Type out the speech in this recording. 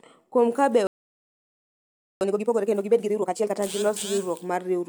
kuom ka be onego gipogore kendo gibed gi riwruok achiel kata gilos riwruok mar